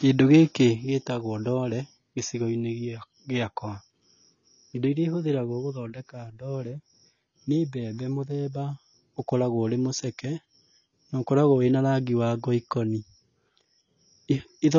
Kĩndũ gĩkĩ gĩtagwo ndore gĩcigo-inĩ gĩakwa. Indo irĩa ihũthĩragwo gũthondeka ndore, nĩ mbembe mũthemba ũkoragwo ũrĩ mũceke, na ũkoragwo wĩna rangi wa ngoikoni,